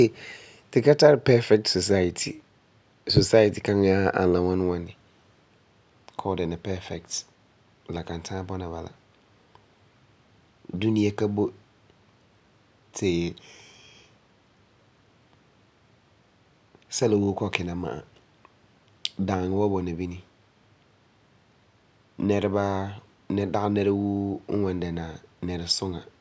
ti ka tari perfect society, society kaŋa nyaa ani la ŋwani ŋwani kɔ'ɔm dɛna perfect. Lankan kan ta'am dɛna n bala. Duneya ka boi ti sɛla woo kɔ'ɔm kina ma'a, daaŋɔ wa bɔna bini. Nɛreba, dagi nɛra woo n wan dɛna nɛresuŋa